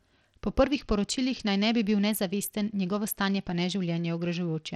Po prvih poročilih naj ne bi bil nezavesten, njegovo stanje pa ne življenje ogrožujoče.